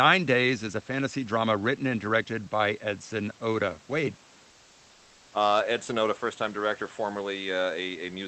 Nine Days is a fantasy drama written and directed by Edson Oda. Wade. Uh, Ed first time director, formerly uh, a, a, music